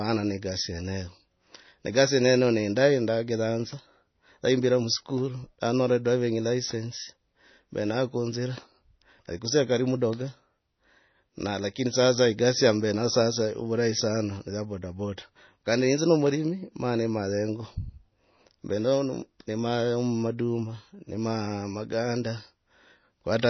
vana ne gasi yeneyo. Gasi yene ndio neindaki nakiyanza. Yaimbira muskuru, nanyora driving license mbe nayo. Kunjira nyera kusira kali mudoga. Na lakini sasa gasi yambe nayo vurahi sana ne gasi ya boda boda kandi nzi nomurimi, maa nimaka hengo. Nima maduma nima maganda ndatakako